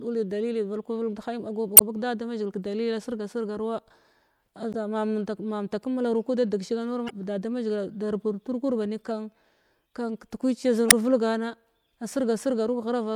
kadʊa dalili bagkura bag da damazhigil kədaliliya sirga sirga ruwa a ma mmutak a kum mularu kuda digshiga am nurama ba da damazhila da pulku bomin ka n kan tukwiciya vulkur vulgana a sirga sirgaru ghrava